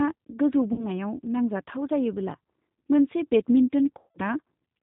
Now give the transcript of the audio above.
गोजौ बुनायाव नांजाथाव जायोबोला मोनसे बेडमिन्टन कर्टआ